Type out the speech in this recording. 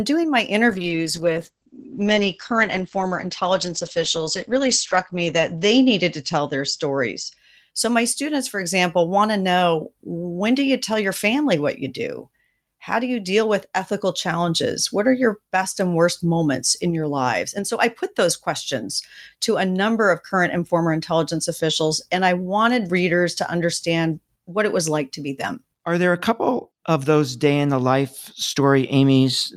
doing my interviews with many current and former intelligence officials, it really struck me that they needed to tell their stories. So, my students, for example, want to know when do you tell your family what you do? How do you deal with ethical challenges? What are your best and worst moments in your lives? And so I put those questions to a number of current and former intelligence officials, and I wanted readers to understand what it was like to be them. Are there a couple of those day in the life story, Amy's,